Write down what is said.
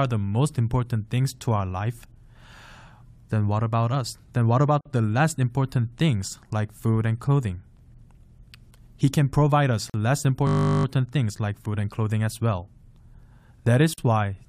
are the most important things to our life, then what about us? Then what about the less important things like food and clothing? He can provide us less important things like food and clothing as well. That is why